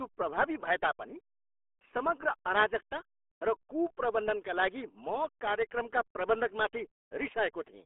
प्रभावी भए तापनि समग्र अराजकता र कुप्रबन्धनका लागि म कार्यक्रमका प्रबन्धकमाथि रिसाएको थिएँ।